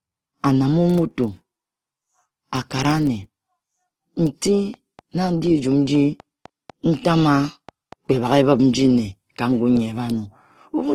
anamma onutu akara anne. Nti na ndi ejun nji atama kpe bhak ebhib nyi nne ka ngun nyi ebha-no. Ebhu